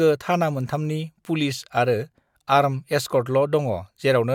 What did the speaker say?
थाना मोनथामनि पुलिस आरो आर्म एसकर्टलदङ जेरावनो